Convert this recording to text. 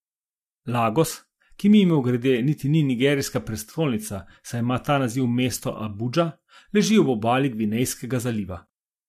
Lagos, ki, mimogrede, niti ni nigerijska prestolnica, saj ima ta naziv mesto Abudža, leži ob obali Gvinejskega zaliva.